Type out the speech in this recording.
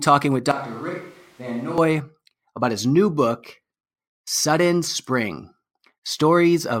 talking with Dr. Rick Van Noy about his new book, Sudden Spring Stories of